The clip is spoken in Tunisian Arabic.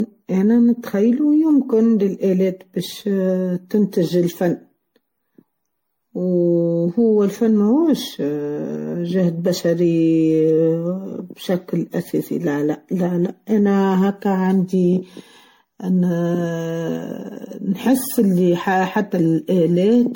أنا نتخيلو يمكن للآلات بيش تنتجو الفن ووو الفن موش چهد بشري بشكل أساسي لا لا لا لا أنا هاكا عندي أناااااااا نحس إن حتى الآلات